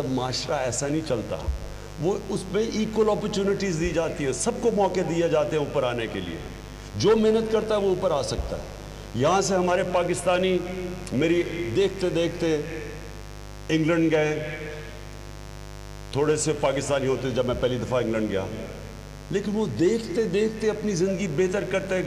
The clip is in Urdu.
معاشرہ ایسا نہیں چلتا وہ اس میں ایکول اپرچونیٹیز دی جاتی ہیں سب کو موقع دیے جاتے ہیں اوپر آنے کے لیے جو محنت کرتا ہے وہ اوپر آ سکتا ہے یہاں سے ہمارے پاکستانی میری دیکھتے دیکھتے انگلینڈ گئے تھوڑے سے پاکستانی ہوتے جب میں پہلی دفعہ انگلینڈ گیا لیکن وہ دیکھتے دیکھتے اپنی زندگی بہتر کرتے